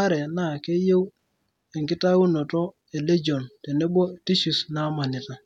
naa keiyieu enkitaiunoto e legion tenebo tissues naamanita